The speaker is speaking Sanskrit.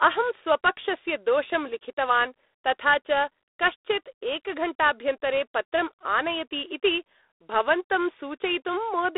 अहं स्वपक्षस्य दोषं लिखितवान् तथा च कश्चित् एकघण्टाभ्यन्तरे पत्रं आनयति इति भवन्तं सूचयितुं मोदे।